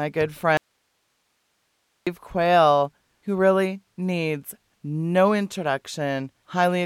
my good friend, Steve Quayle, who really needs no introduction, highly